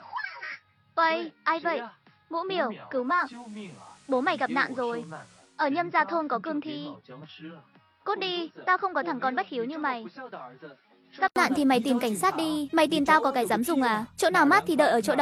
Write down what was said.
Vậy, ai vậy? Ngũ miểu, cứu mạng. Bố mày gặp nạn rồi. Ở nhâm gia thôn có cương thi. Cút đi, tao không có thằng con bất hiếu như mày. Gặp nạn thì mày tìm cảnh sát đi Mày tìm tao có cái dám dùng à Chỗ nào mát thì đợi ở chỗ